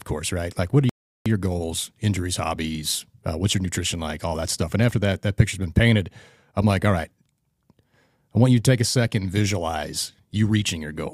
course, right? Like, what are your goals? Injuries, hobbies, uh, what's your nutrition like? All that stuff. And after that, that picture's been painted. I'm like, all right, I want you to take a second, visualize you reaching your goals.